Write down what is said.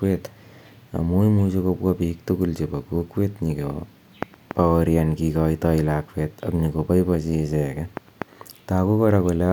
kokweet amu imuchi kopwa piik tugul chepo kokweet nyu kopaorian kikaitai lakweet ak nyu ko poipochi icheget. Tagu kora kole